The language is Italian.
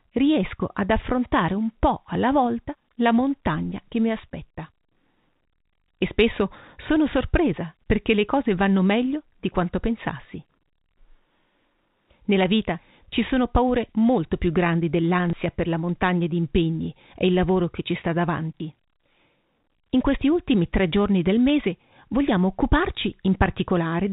riesco ad affrontare un po' alla volta la montagna che mi aspetta e spesso sono sorpresa perché le cose vanno meglio di quanto pensassi. Nella vita ci sono paure molto più grandi dell'ansia per la montagna di impegni e il lavoro che ci sta davanti. In questi ultimi tre giorni del mese vogliamo occuparci in particolare